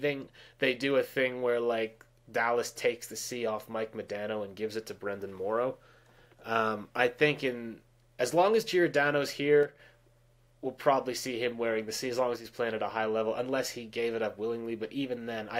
leaving, they do a thing where like Dallas takes the C off Mike Modano and gives it to Brenden Morrow. Um, I think in as long as Giordano's here, we'll probably see him wearing the C as long as he's playing at a high level, unless he gave it up willingly. But even then, I